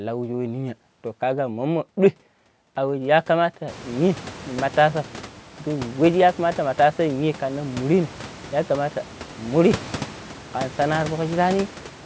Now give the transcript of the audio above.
komelamgshuwi ninya, to kaga mommon ɗoi awajiyakamata nyi matassan nyik kannan mureni yakamata muri kan sana'a koshiɓurani